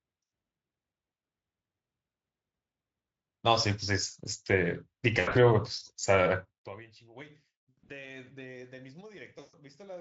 No, sí, pues es, este, DiCaprio, güey, pues, o sea, actúa bien chingo. Güey, de, de, del mismo director, ¿viste la